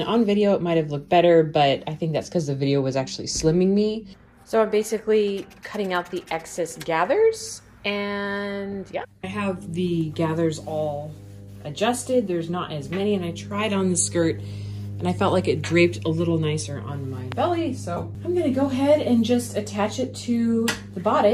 on video it might have looked better but I think that's because the video was actually slimming me so I'm basically cutting out the excess gathers and yeah I have the gathers all adjusted there's not as many and I tried on the skirt and I felt like it draped a little nicer on my belly. So I'm gonna go ahead and just attach it to the